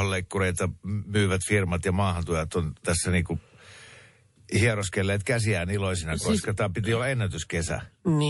myyvät firmat ja maahantujat on tässä niin kuin hieroskelleet käsiään iloisina, siis- koska tämä piti olla ennätyskesä